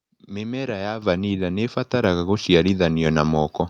Mĩmera ya vanila nĩibataraga gũciarithanio na moko.